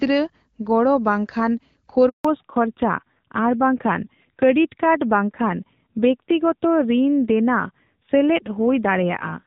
ᱜᱤᱫᱽᱨᱟ, ᱜᱚᱲᱚ ᱵᱟᱝᱠᱷᱟᱱ ᱠᱷᱳᱨᱯᱳᱥ ᱠᱷᱚᱨᱪᱟ ᱟᱨ ᱵᱟᱝᱠᱷᱟᱱ ᱠᱮᱨᱰᱤᱠ ᱠᱟᱨᱰ ᱵᱟᱝᱠᱷᱟᱱ ᱵᱮᱜᱛᱤᱜᱛᱚ ᱨᱤᱱ ᱫᱮᱱᱟ ᱥᱮᱞᱮᱨᱫ ᱵᱳᱭ ᱫᱟᱲᱮᱭᱟᱜᱼᱟ ᱾